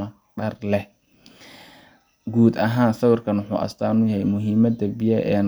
dhar ah. Guud ahaan, sawirkan wuxuu astaan u yahay muhiimadda biyaha ee